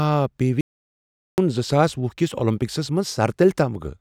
واہ، P V یوٗن زٕساس ۄہُ کس اولمپکسس منٛز سرتل تمغہٕ